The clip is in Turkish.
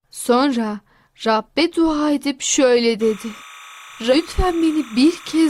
Sonra Rab'be dua edip şöyle dedi. Rab, lütfen beni bir kez